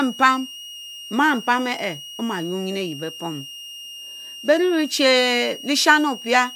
ben-mpam; ma mpann ehh ehh omayhorr nyin ayie bééh pómu, berurucheeh lishani opia